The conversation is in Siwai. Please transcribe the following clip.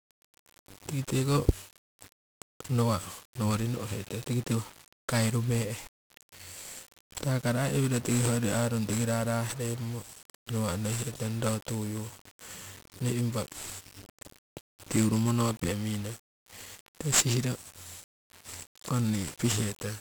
tiki teko nawa' nowori no'hee te tiki tiwo kairu meehe patakaro aii iwiro hoyori arung tiki rahrah remmo nawa' nokihe tong ro tuyu nii impa tiuru monope minong tiki sihiro konni pihetong